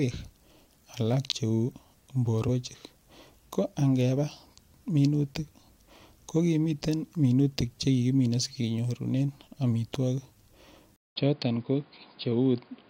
ngwek alak che uu mborochik ko angebaa minutik ko kimiten minutik che kikimine sigenyorunen omitwokik choton ko che uu